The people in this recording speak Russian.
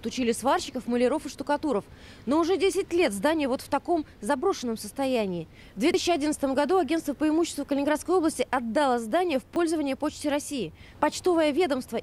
учили сварщиков, маляров и штукатуров. Но уже 10 лет здание вот в таком заброшенном состоянии. В 2011 году агентство по имуществу Калининградской области отдало здание в пользование Почте России. Почтовое ведомство